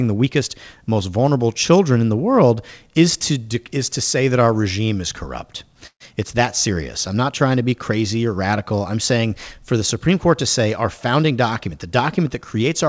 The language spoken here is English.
the weakest, most vulnerable children in the world is to, is to say that our regime is corrupt. It's that serious. I'm not trying to be crazy or radical. I'm saying for the Supreme Court to say our founding document, the document that creates our